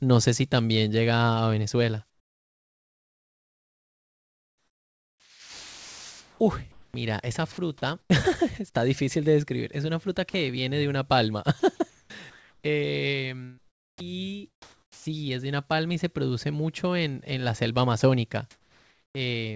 No sé si también llega a Venezuela. Uy, mira, esa fruta está difícil de describir. Es una fruta que viene de una palma. Eh, y sí, es de una palma y se produce mucho en, en la selva amazónica. Eh,